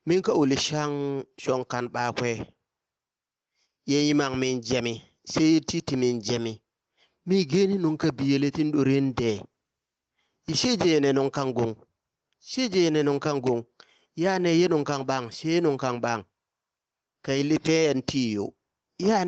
min ka uli shaang shong kan ɓakwe, ye yimammin jemi sheye titimin jemi mi geni nung ka biyele tin doren dee, sheje yane nung kang gong, sheje yane nung kang gong yane ye nung kang ɓaŋ she nung kang ɓaŋ, ka yilli tee yan tii yo, ya